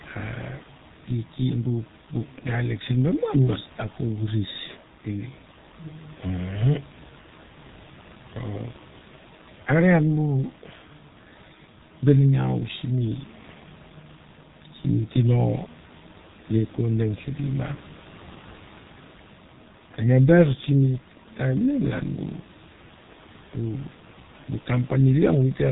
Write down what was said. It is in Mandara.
A gi ki bu dialect sen be mo, a ko vuris lili a a. So are an bu benengue simi simi tino gei ko deng suri ma. Ne ber simi taim ne malan bu bu bu company leong gi te